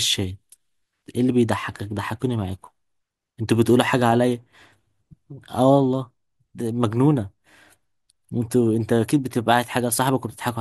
الشات ايه اللي بيضحكك ضحكوني معاكم انتوا بتقولوا حاجه عليا اه والله ده مجنونه انتوا انت اكيد بتبقى قاعد حاجه صاحبك وبتضحكوا